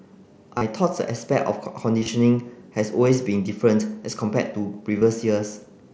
I thought the aspect of conditioning has always been different as compared to previous years